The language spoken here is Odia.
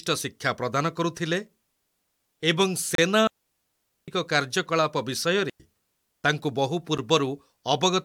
ଶିକ୍ଷା ପ୍ରଦାନ କରୁଥିଲେ ଏବଂ ସେନା ରାଜନୈତିକ କାର୍ଯ୍ୟକଳାପ ବିଷୟରେ ତାଙ୍କୁ ବହୁ ପୂର୍ବରୁ ଅବଗତ